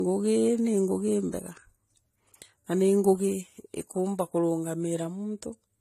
ngugi ii ni ngugi imbega. Na ni ngugi ikuumba kurugamira muntu